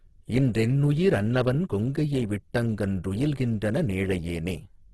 இன்றென்னுயி ரன்னவன் கொங்கையைவிட் டெங்ஙன்றுயில் கின்றன னேழையனே.